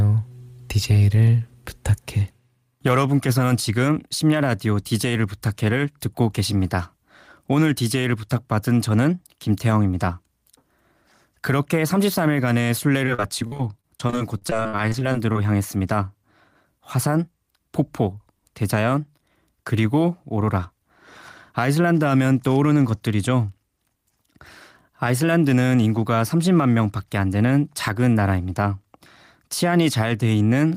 DJ를 부탁해. 여러분께서는 지금 심야 라디오 DJ를 부탁해를 듣고 계십니다. 오늘 DJ를 부탁받은 저는 김태형입니다. 그렇게 33일간의 순례를 마치고 저는 곧장 아이슬란드로 향했습니다. 화산, 폭포, 대자연, 그리고 오로라. 아이슬란드 하면 떠오르는 것들이죠. 아이슬란드는 인구가 30만 명 밖에 안 되는 작은 나라입니다. 치안이 잘 돼 있는